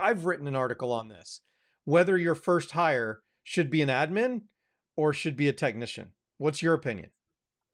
I've written an article on this whether your first hire should be an admin or should be a technician. What's your opinion?